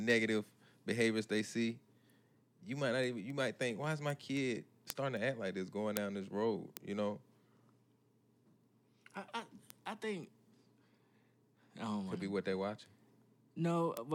negative behaviors they see, you might not even you might think, why is my kid starting to act like this going down this road? You know. I, I- I think. Could be what they watching. No,